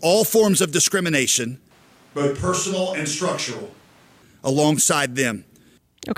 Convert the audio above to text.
all forms of discrimination, both personal and structural, alongside them.